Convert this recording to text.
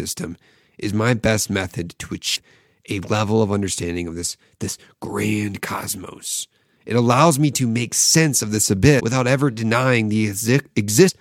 system is my best method to achieve a level of understanding of this, this grand cosmos. It allows me to make sense of this abyss without ever denying the ex- existence